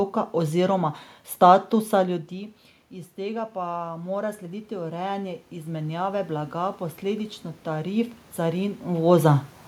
oziroma statusa ljudi, iz tega pa mora slediti urejanje izmenjave blaga, posledično tarif, carin, uvoza.